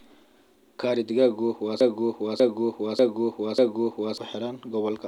Curry digaaggu waa ku xiran gobolka.